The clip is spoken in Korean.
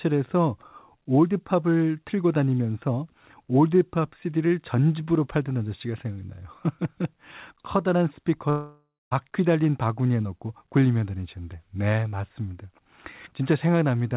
전철에서 올드팝을 틀고 다니면서 올드팝 CD를 전집으로 팔던 아저씨가 생각나요. 커다란 스피커를 바퀴 달린 바구니에 넣고 굴리면 되내주는데 네, 맞습니다. 진짜 생각납니다.